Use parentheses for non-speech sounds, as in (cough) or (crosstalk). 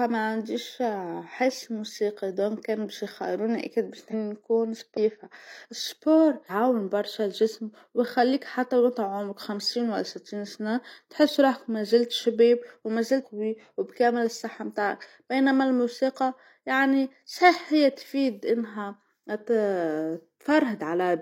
ما عنديش (hesitation) حس موسيقي إذن كان باش يخيروني أكيد باش أني نكون سبورتفيه، الرياضه يعاون برشا الجسم ويخليك حتى لو عمرك خمسين ولا ستين سنه تحس روحك ما زلت شباب وما زلت قوي وبكامل الصحه متاعك، بينما الموسيقى يعني صحيح هي تفيد أنها ما ت- تفرهد عالعباد